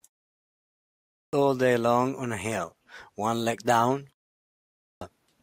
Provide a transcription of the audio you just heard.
all day long on a hill, one leg down, up.